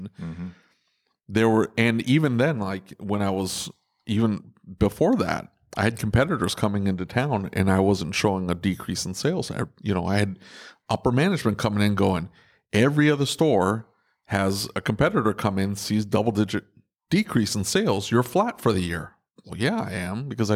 Mm-hmm. There were, and even then, like when I was even before that, I had competitors coming into town and I wasn't showing a decrease in sales. I, you know, I had upper management coming in going, every other store has a competitor come in, sees double digit decrease in sales, you're flat for the year. Well, yeah, I am because I